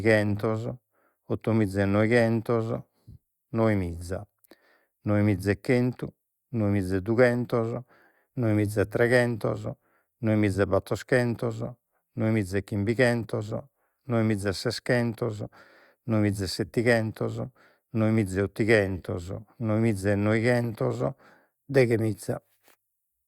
ottighentos ottomiza e noighentos noemiza noemiza e chentu noemiza e dughentos noemiza e treghentos noemiza e battoschentos noemiza e chimbighentos noemiza e seschentos noemiza e settighentos noemiza e ottighentos noemiza e noighentos deghemiza